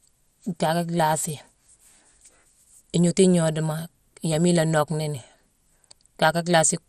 kaaka lhaasi ignootu ignoodema gnééma ila nock nini. Kaaka lhaasi